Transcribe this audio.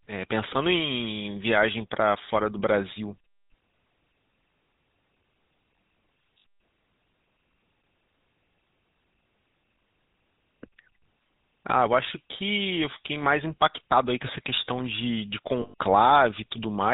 É, pensando em viagem para fora do Brasil, Ah, eu acho que eu fiquei mais impactado aí com essa questão de, de conclave e tudo mais,